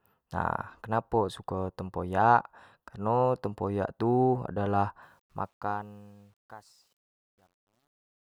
nah kenapo suko tempyak, kareno tempoyak tu adalah makan khas jambi,